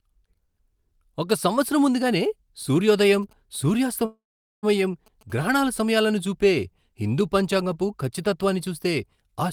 ఒక సంవత్సరం ముందుగానే సూర్యోదయం, సూర్యాస్తమయం, గ్రహణాల సమయాలను చూపే హిందూ పంచాంగపు ఖచ్చితత్వాన్ని చూస్తే